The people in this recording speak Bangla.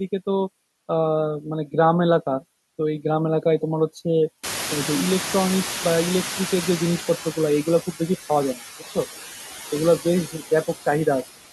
এদিকে তো আহ, মানে গ্রাম এলাকা তো এই গ্রাম এলাকায় তোমার হচ্ছে এই যে ইলেকট্রনিক্স বা ইলেকট্রিকের যে জিনিসপত্রগুলো এগুলো খুব বেশি পাওয়া যায় না বুঝছো এগুলোর বেশ ব্যাপক চাহিদা আছে